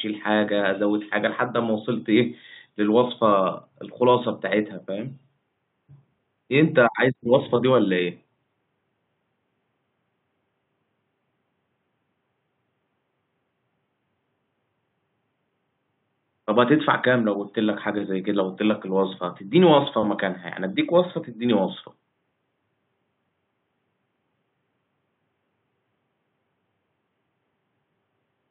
اشيل حاجه ازود حاجه لحد ما وصلت ايه للوصفه الخلاصه بتاعتها فاهم إيه انت عايز الوصفه دي ولا ايه طب هتدفع كام لو قلت لك حاجة زي كده لو قلت لك الوصفة تديني وصفة مكانها يعني اديك وصفة تديني وصفة